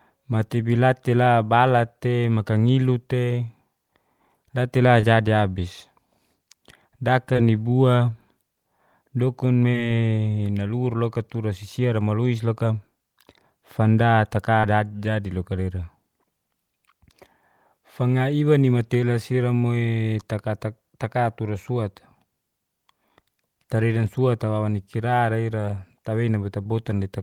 Matebila'te la bala'te, makangilu'te, la tei la jadi abis. Dakani bua dukunme nalur loka tura sisiara maluis loka, fanda takadat' jadi loka ira. Fanga iwani matela siram'e takatura suat' taridan suat'a wawani kirara' ira tawei nabotak-botan'le